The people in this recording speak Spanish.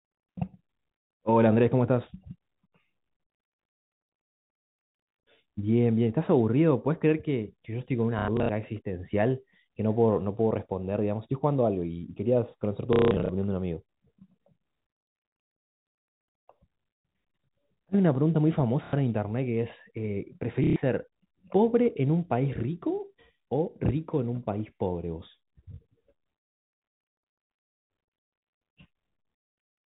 Hola Andrés, ¿cómo estás? Bien, bien. ¿Estás aburrido? ¿Puedes creer que, que yo estoy con una duda acá existencial que no puedo, no puedo responder, digamos? Estoy jugando algo y, y querías conocer tu opinión, la opinión de un amigo. Hay una pregunta muy famosa ahora en internet que es, eh, ¿preferís ser pobre en un país rico o rico en un país pobre vos?